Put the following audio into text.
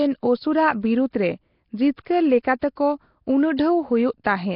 ᱚᱥᱩᱨᱟᱜ ᱵᱤᱨᱩᱫᱽ ᱨᱮ ᱡᱤᱛᱠᱟᱹᱨ ᱞᱮᱠᱟᱛᱮᱠᱚ ᱩᱱᱩᱰᱷᱟᱹᱣ ᱦᱩᱭᱩᱜ ᱛᱟᱦᱮᱸᱫ